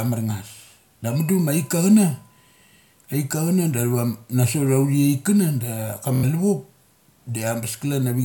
amar ngus. Da mudu ma aika chana, aika chana dathavam nasot auni chaik kana da cha luchop da am bes kalan avikia